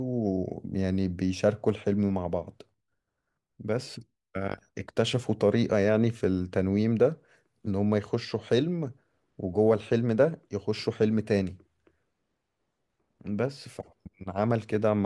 ويعني بيشاركوا الحلم مع بعض بس آه، اكتشفوا طريقة يعني في التنويم ده إن هما يخشوا حلم وجوه الحلم ده يخشوا حلم تاني بس فعمل كده